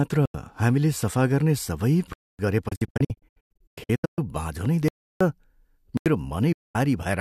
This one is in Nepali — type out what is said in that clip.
मात्र हामीले सफा गर्ने सबै गरेपछि पनि खेतहरू बाँझो नै त मेरो मनै भारी भएर